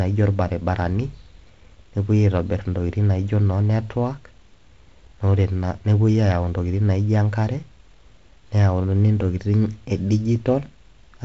naijo irbaribarani nepuoi aitobir ntokitin naijo noonetwork naa ore naa nepuoi ayau ntokitin naijo enkare, neyauni ntokitin edigital